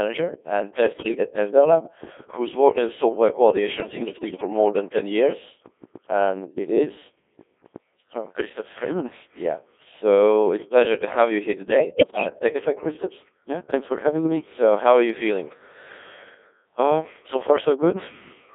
manager and test lead at TestDevLab, who's worked in the software quality assurance industry for more than 10 years. And it is... Oh, Kristaps Freimanis. Yeah. So it's pleasure to have you here today at Tech Effect, Kristaps. Yeah, thanks for having me. So how are you feeling? Uh, so far so good.